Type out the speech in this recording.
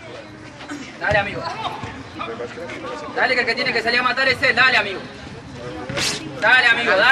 Dale, amigo. Dale, que el que tiene que salir a matar es él, dale, amigo. Dale, amigo, dale,